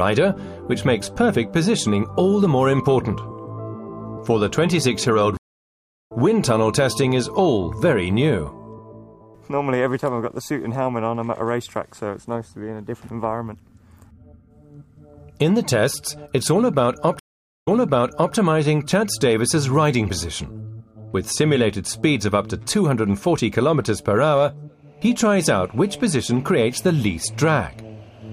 rider, which makes perfect positioning all the more important. For the 26-year-old wind tunnel testing is all very new. Normally, every time I've got the suit and helmet on, I'm at a racetrack, so it's nice to be in a different environment. In the tests, it's all about optimizing Chaz Davies's riding position. With simulated speeds of up to 240 km per hour, he tries out which position creates the least drag.